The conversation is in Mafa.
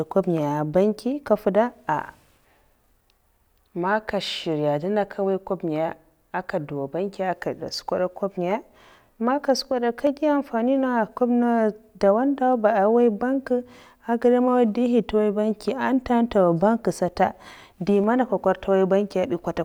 kwob ngaya banki 'nka nfwuda ah man nka shirya ndzina nka nwaiya kwob ngaya nka dow banki ka nchokowda nkwob nagaya, man nka chkowda ka giu amfani na ndawa ndawa ba ah waiya bank eh gida man ndihi nte waiya banki nte nte banki sata nde mana nkowkwar' nte nwaiya banki bi kwata